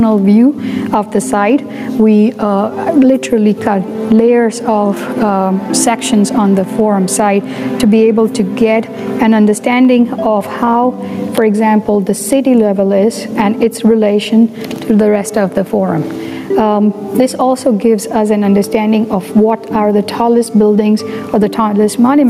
view of the site. We uh, literally cut layers of uh, sections on the forum site to be able to get an understanding of how, for example, the city level is and its relation to the rest of the forum. Um, this also gives us an understanding of what are the tallest buildings or the tallest monuments